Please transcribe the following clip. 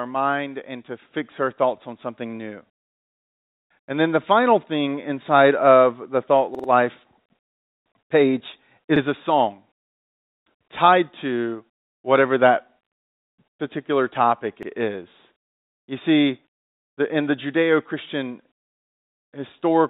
mind and to fix our thoughts on something new. And then the final thing inside of the Thought Life page is a song tied to whatever that particular topic is. You see, the, in the Judeo Christian historical